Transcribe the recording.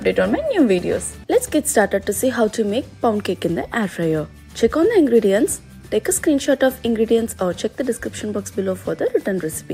update on my new videos. Let's get started to see how to make pound cake in the air fryer. Check on the ingredients. Take a screenshot of ingredients or check the description box below for the written recipe.